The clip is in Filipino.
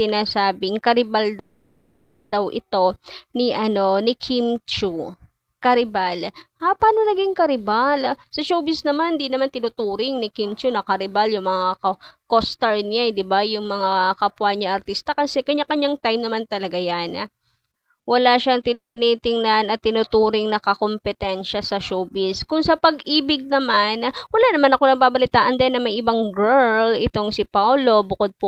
sinasabing karibal daw ito ni ano ni Kim Chu. Karibal. Ha, ah, paano naging karibal? Sa showbiz naman, di naman tinuturing ni Kim Chu na karibal yung mga co-star niya, eh, di ba? Yung mga kapwa niya artista kasi kanya-kanyang time naman talaga yan wala siyang tinitingnan at tinuturing na kakompetensya sa showbiz. Kung sa pag-ibig naman, wala naman ako nababalitaan din na may ibang girl itong si Paolo bukod